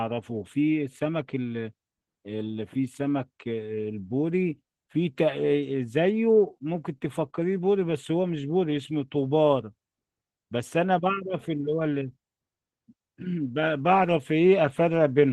اعرفه في السمك اللي فيه سمك آه، البوري في تا- زيه ممكن تفكريه بوري بس هو مش بوري اسمه طوبار بس انا بعرف اللي هو اللي ب- بعرف ايه افرق بينهم